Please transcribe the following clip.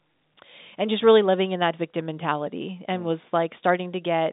and just really living in that victim mentality and mm. was like starting to get